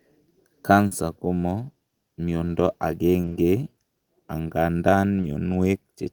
cancer komo miondo agangei angandan mionwek